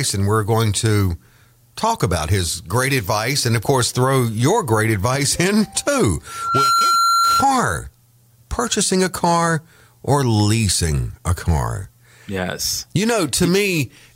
and we're going to talk about his great advice and, of course, throw your great advice in too with sure. car, purchasing a car or leasing a car. Yes. You know, to me,